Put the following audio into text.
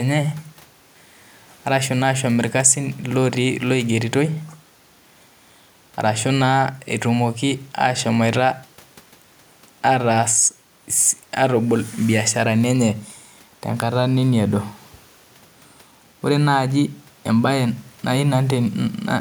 aashom irkasin lootie iloigeritoi arashuu naa etumoki ashomoita atabol imbiasharini enye tenkata nemeedo ore naaji